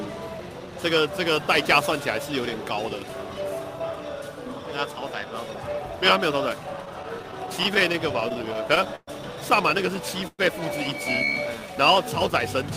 这个这个代价算起来是有点高的。他超载不知道多少。没有，他没有超载。七费那个宝石哥。萨满那个是七费复制一只，然后超载升级，